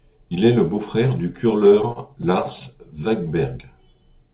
Il est le beau-frère du curleur Lars Vågberg.